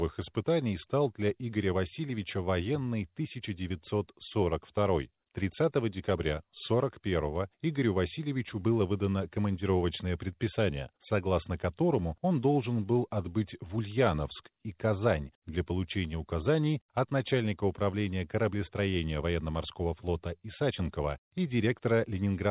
испытаний стал для Игоря Васильевича военный 1942 30 декабря 41-го Игорю Васильевичу было выдано командировочное предписание, согласно которому он должен был отбыть в Ульяновск и Казань для получения указаний от начальника управления кораблестроения военно-морского флота Исаченкова и директора Ленинградского